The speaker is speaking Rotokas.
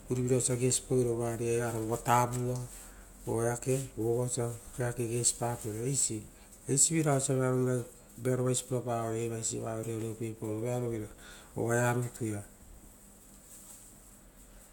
vosia gesi pauvera vova riauaro, vova tavua oeake vova osia eake gesipare, eisi eisiviraga osia vearovira, vearovaisi pura paroi evaisi iava reoreopaoro vearovira evaea rutu ia.